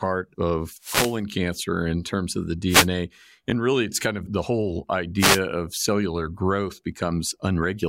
part of colon cancer in terms of the DNA. And really, it's kind of the whole idea of cellular growth becomes unregulated.